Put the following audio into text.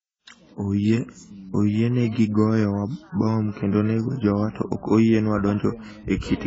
Oyienegi goyowa mbom kendo nego jowa. To ok oyienwa donjo e kitgi